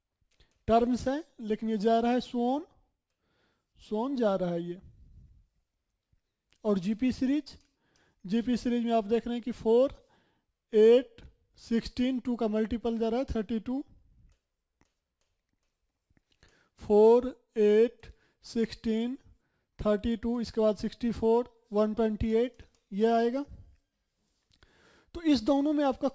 terms है लेकिन ये जा रहा है सोन सोन जा रहा है ये और जीपी सीरीज जीपी सीरीज में आप देख रहे हैं कि फोर एट सिक्सटीन टू का मल्टीपल जा रहा है thirty two four eight sixteen thirty two इसके बाद sixty four one twenty eight ये आएगा तो इस दोनों में आपका